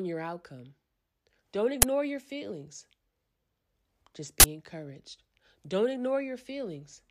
your outcome. Don't ignore your feelings. Just be encouraged. Don't ignore your feelings.